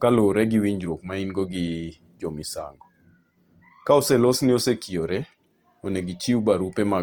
ka luwore gi winjruok ma in go gi jo misango. Ka oselosni osekiore, onego ichiw barupe mag